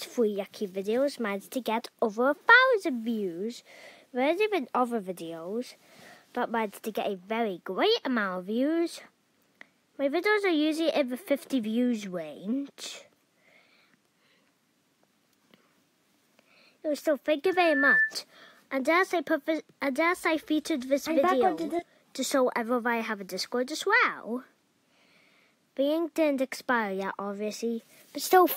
three yucky videos managed to get over a thousand views. whereas even other videos that managed to get a very great amount of views. My videos are usually in the 50 views range. So thank you very much. And as I put this, and as I featured this I'm video to show everyone I have a Discord as well. Being didn't expire yet, obviously, but still,